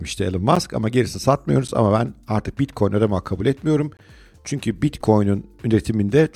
demişti Elon Musk ama gerisi satmıyoruz ama ben artık bitcoin ödeme kabul etmiyorum. Çünkü bitcoin'in üretiminde